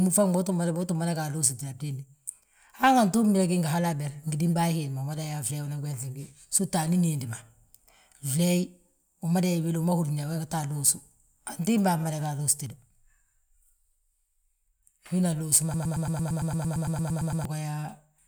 tída, uu tti mada ga aluus tída. Uu tti madaga aluusi tída a bdiinde, hanganti umída gí ngi hala aber, gidimbaaya hiinde umada yaa fleey unan ɓiinŧa a hi. Súuta anín hiindi ma, fleey umada yaa wil wima húri yaa ngette aluusi wi, antiimbaa mmada ga aluus tída. Wina luus ma unga yaa